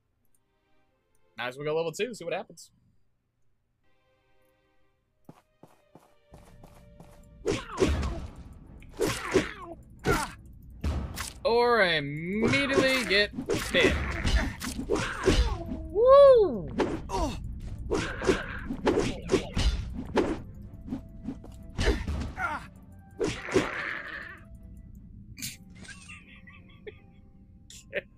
Might as well go level 2, see what happens. or I immediately get bit. Woo! okay.